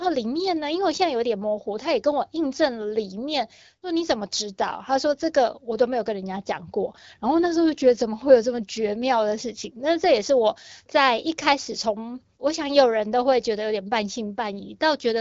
后里面呢，因为我现在有点模糊，他也跟我印证里面说你怎么知道？他说这个我都没有跟人家讲过。然后那时候就觉得怎么会有这么绝妙的事情？那这也是我在一开始从我想有人都会觉得有点半信半疑，到觉得